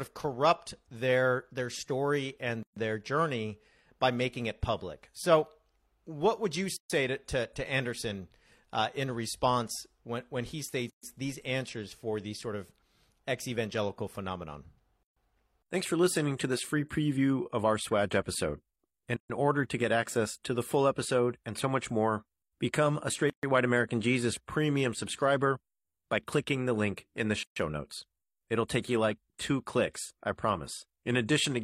of corrupt their their story and their journey by making it public. So what would you say to, to, to Anderson uh, in response when, when he states these answers for the sort of ex evangelical phenomenon? Thanks for listening to this free preview of our SWAJ episode. In order to get access to the full episode and so much more, become a Straight White American Jesus premium subscriber by clicking the link in the show notes. It'll take you like two clicks, I promise. In addition to